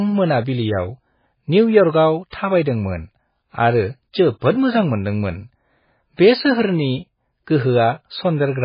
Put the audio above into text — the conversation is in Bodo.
मोनाबिलियाव निउयर्कआव थाबायदोंमोन आरो जोबोद मोजां मोनदोंमोन। बे सोहोरनि गोहोआ सनदेरग्रा।